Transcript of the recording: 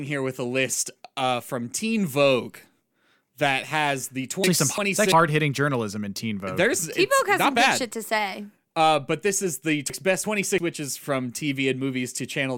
here with a list uh, from Teen Vogue that has the 26. It's actually some hard hitting journalism in Teen Vogue. There's Teen Vogue has some bad. good shit to say. Uh, but this is the 26 best witches from TV and movies to channel